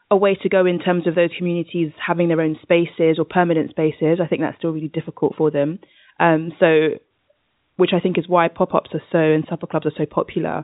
a way to go in terms of those communities having their own spaces or permanent spaces. I think that's still really difficult for them. Um, so, which I think is why pop ups are so and supper clubs are so popular